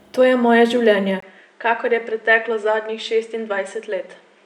To je moje življenje, kakor je preteklo zadnjih šestindvajset let.